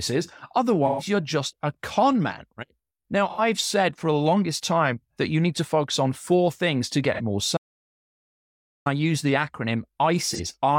Otherwise, you're just a con man, right? Now, I've said for the longest time that you need to focus on four things to get more sales. I use the acronym ICES, I